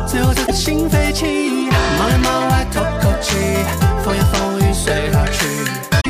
自由自心飞起。忙里忙外透口气，风言风语随他去。